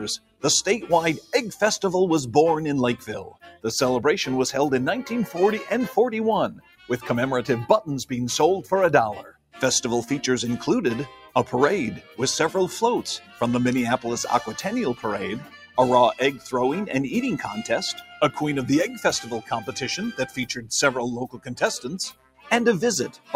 the statewide Egg Festival was born in Lakeville. The celebration was held in 1940 and 41, with commemorative buttons being sold for a dollar. Festival features included a parade with several floats from the Minneapolis Aquatennial Parade, a raw egg throwing and eating contest, a Queen of the Egg Festival competition that featured several local contestants, and a visit